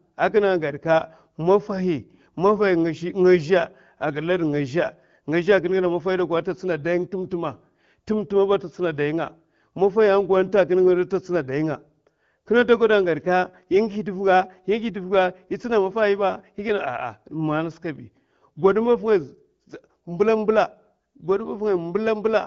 anga mafay. Mafahi nga zhe agid larda ngazhe ata tsina dayi nga tem- tema, kine do goɓa ye ngih de vuga, ye tsina dayi maffa ayba. ahh gwad dayi mafa sa zura, gwaɓ dayi maffa mbela mbela maffa mbela mbela